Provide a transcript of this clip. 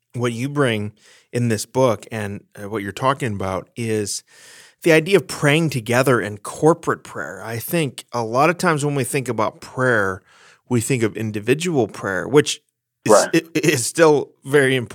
what you bring in this book and uh, what you're talking about is the idea of praying together and corporate prayer. I think a lot of times when we think about prayer, we think of individual prayer, which is, right. is still very